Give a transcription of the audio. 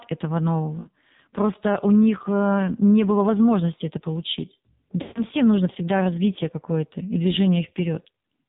этого нового. Просто у них э, не было возможности это получить. Да всем нужно всегда развитие какое-то и движение вперед.